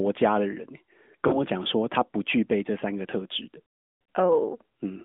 家的人跟我讲说他不具备这三个特质的哦，嗯，